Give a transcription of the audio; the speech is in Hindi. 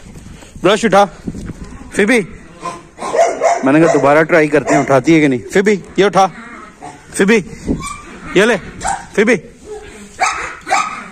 ब्रश उठा फिर भी मैंने कहा दोबारा ट्राई करते हैं उठाती है कि नहीं फिर भी ये उठा फिर भी ये ले फिर भी